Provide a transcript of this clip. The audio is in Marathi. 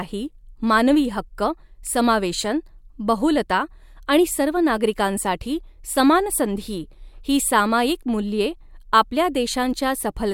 मानवी हक्क, समावेशन, बहुलता आणि सर्व नागरिकांसाठी समान संधी ही सामायिक मूल्ये आपल्या देशांच्या